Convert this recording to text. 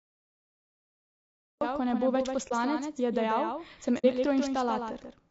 ko ne bo več poslanec, je dejal: 'Sem elektroinštalater.